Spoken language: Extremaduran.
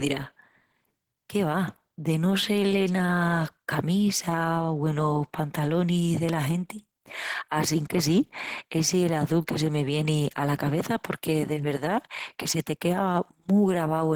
dirás… Qué va, de no sel enas camisas o enos pantalonis dela genti. Assinque sí, essi es el azul que se me vien ala cabeça porque de verdá que se te quea mu gravau